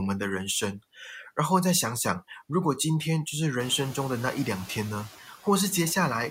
们的人生。然后再想想，如果今天就是人生中的那一两天呢？或是接下来